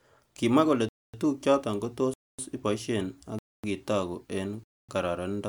Kimwa kole tukyotok kotos iboishe akitoku eng kararando